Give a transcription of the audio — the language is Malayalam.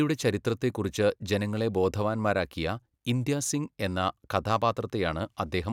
ചരിത്രത്തെക്കുറിച്ച് ജനങ്ങളെ ബോധവാന്മാരാക്കിയ, ഇന്ദ്യ സിംഗ് എന്ന കഥാപാത്രത്തെയാണ് അദ്ദേഹം